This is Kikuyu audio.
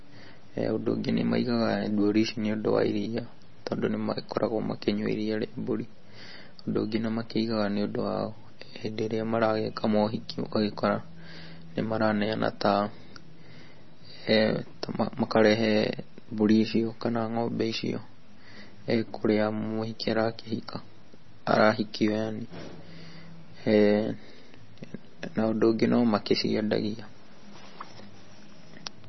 Ũndũ ũngĩ nĩmaigaga mbũri ici nĩũndũ wa iriya tondũ nĩmagĩkoragwo makĩnyua iriya rĩa mbũri. Ũndũ ũngĩ nĩ makĩigaga nĩũndũ wa hĩndĩ ĩrĩa maragĩka mohiki, ũgagĩkora nĩmaraneyana ta kana makarehe mbũri icio kana ng'ombe icio kũrĩa mũhiki arakĩhika, arahikio yaani. Na ũndũ ũngĩ no magĩciendagia.